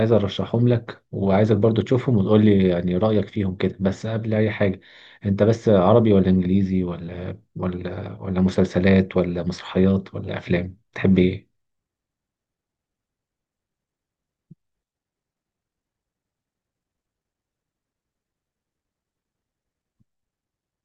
عايز ارشحهم لك وعايزك برضو تشوفهم وتقول لي يعني رايك فيهم كده بس قبل اي حاجه انت بس عربي ولا انجليزي ولا ولا ولا مسلسلات ولا مسرحيات ولا افلام تحب ايه